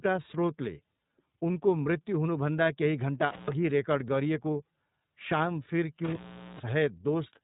एउटा स्रोतले उनको मृत्यु हुनुभन्दा केही घन्टा अघि रेकर्ड गरिएको 'शाम फिर क्यूँ है दोस्त